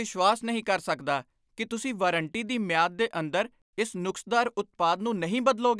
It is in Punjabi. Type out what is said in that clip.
ਵਿਸ਼ਵਾਸ ਨਹੀਂ ਕਰ ਸਕਦਾ ਕਿ ਤੁਸੀਂ ਵਾਰੰਟੀ ਦੀ ਮਿਆਦ ਦੇ ਅੰਦਰ ਇਸ ਨੁਕਸਦਾਰ ਉਤਪਾਦ ਨੂੰ ਨਹੀਂ ਬਦਲੋਗੇ।